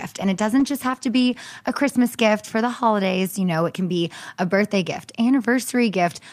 And it doesn't just have to be a Christmas gift for the holidays, you know, it can be a birthday gift, anniversary gift,